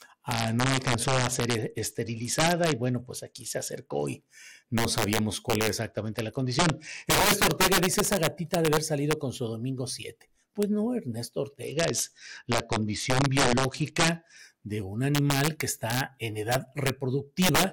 Ah, no alcanzó a ser e, esterilizada y bueno, pues aquí se acercó y no sabíamos cuál era exactamente la condición. Ernesto Ortega dice esa gatita debe haber salido con su domingo 7. Pues no, Ernesto Ortega es la condición biológica de un animal que está en edad reproductiva